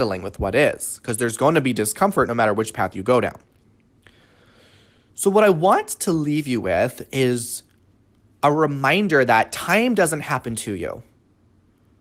settling with what is, because there's going to be discomfort no matter which path you go down. So, what I want to leave you with is a reminder that time doesn't happen to you.